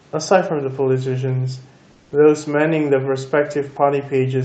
aside from the politicians those manning the respective party pages